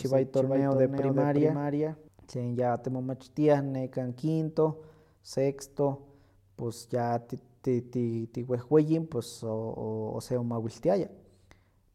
osekichiwaya torneo de primaria, tlen yatimomachtiah quinto, sexto, pus ya ti- ti- tiwehweyin o- o- oseonmawiltiaya.